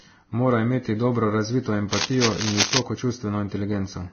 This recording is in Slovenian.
Mora imeti dobro razvito empatijo in visoko čustveno inteligenco.